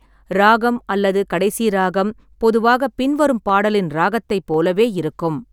ராகம் அல்லது கடைசி ராகம் பொதுவாகப் பின்வரும் பாடலின் ராகத்தைப் போலவே இருக்கும்.